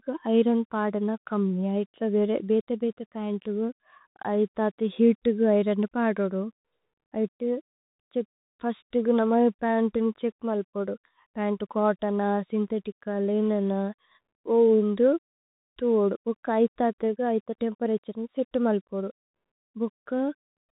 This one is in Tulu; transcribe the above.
ഗ ഇരോന് പാദന കമ്മി ഐത്ല ബേഥ। ബേഥ പന്ത് ഗ ഐഥ ഥേ ഹേഅത് ഗ ഇരോന്। പാദോദു ഐത്ല ബേഥ ബേഥ പന്ത് ഗ ഐഥ। ഥേ ഹേഅത് ഗ ഇരോന് പാദോദു ഐത്ല ബേഥ പന്ത്। ഗ ഐഥ ഥേ ഹേഅത് ഗ ഇരോന് പാദോദു ഐത്ല। ബേഥ പന്ത് ഗ ഐഥ ഥേ